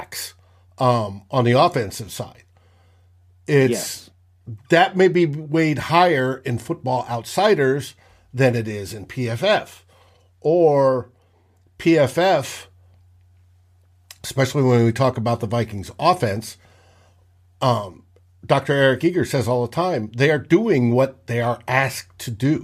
sacks um, on the offensive side. It's yes. that may be weighed higher in football outsiders than it is in PFF or PFF, especially when we talk about the Vikings offense. Um, Dr. Eric Eager says all the time they are doing what they are asked to do,